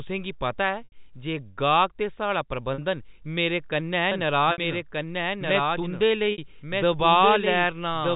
तुसें गी पता ऐ जे गाह्क ते साढ़ा प्रबंधन मेरे कन्नै नराज न? मैं तुंʼदे लेई दबाऽ लै 'रना आं